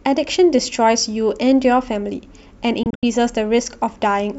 addiction destroys you and your family and increases the risk of dying